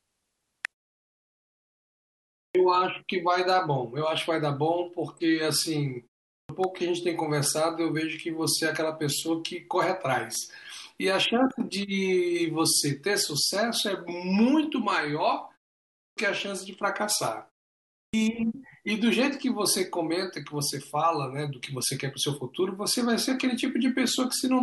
Eu acho que vai dar bom. Eu acho que vai dar bom porque, assim, pelo pouco que a gente tem conversado, eu vejo que você é aquela pessoa que corre atrás. E a chance de você ter sucesso é muito maior que a chance de fracassar. E, e do jeito que você comenta, que você fala, né, do que você quer para o seu futuro, você vai ser aquele tipo de pessoa que, se não